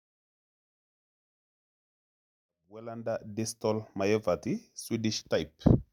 Tos ne kaborunoikap miondop welander distal myopathy, swedish type?